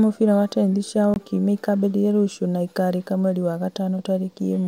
mũbira wa tenethi cia o kiumia ikambĩrĩria rũciũ na ikarĩka mweri wa gatano tarĩki ĩmwe